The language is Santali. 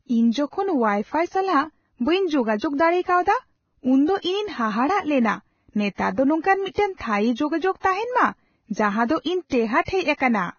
ᱤᱧ ᱡᱚᱠᱷᱚᱱ ᱳᱣᱟᱭᱼᱯᱷᱟᱭ ᱥᱟᱞᱟᱜ ᱵᱟᱹᱧ ᱡᱳᱜᱟᱡᱳᱠ ᱫᱟᱲᱮ ᱠᱟᱣᱫᱟ ᱩᱱᱫᱚ ᱤᱧᱤᱧ ᱦᱟᱦᱟᱲᱟᱜ ᱞᱮᱱᱟ ᱾ᱱᱮᱛᱟᱨ ᱫᱚ ᱱᱚᱝᱠᱟᱱ ᱢᱤᱫᱴᱟᱝ ᱛᱷᱟᱹᱭᱤ ᱡᱳᱜᱟᱡᱳᱜ ᱛᱟᱦᱮᱱ ᱢᱟ ᱡᱟᱦᱟᱸ ᱫᱚ ᱤᱧ ᱴᱮᱦᱟᱸᱴ ᱦᱮᱡ ᱟᱠᱟᱱᱟ ᱾